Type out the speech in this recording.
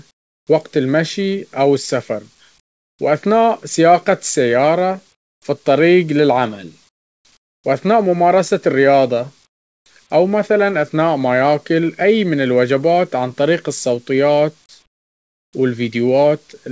وقت المشي أو السفر وأثناء سياقة السيارة في الطريق للعمل, وأثناء ممارسة الرياضة أو مثلا اثناء ما ياكل أي من الوجبات عن طريق الصوتيات والفيديوات